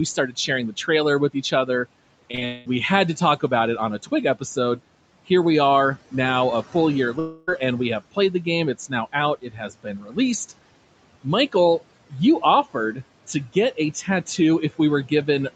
started sharing the trailer with each other and we had to talk about it on a Twig episode. Here we are now a full year and we have played the game. It's now out. It has been released. Michael, you offered to get a tattoo if we were given